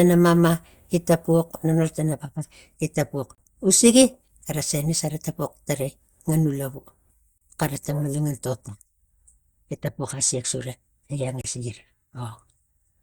tana mama gi tapux nonol tana papa gi tapux usigi xara senis xara tapxu tarai ngau lavu xara tang malangan to tam gi tapux asiax sura egi angasikira ong.